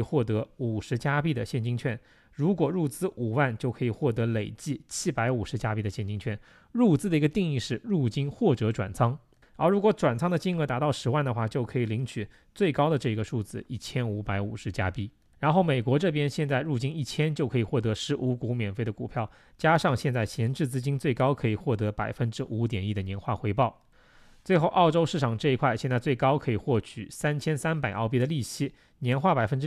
获得五十加币的现金券；如果入资五万，就可以获得累计七百五十加币的现金券。入资的一个定义是入金或者转仓，而如果转仓的金额达到十万的话，就可以领取最高的这个数字一千五百五十加币。然后美国这边现在入金一千就可以获得十五股免费的股票，加上现在闲置资金最高可以获得百分之五点一的年化回报。最后，澳洲市场这一块现在最高可以获取三千三百澳币的利息，年化百分之